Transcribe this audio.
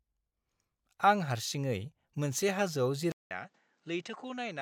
आं हारसिङै मोनसे हाजोआव जिरायना लैथोखौ नायना